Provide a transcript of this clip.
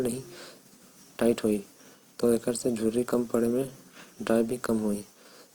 अउ झुर्री कम पड़ही।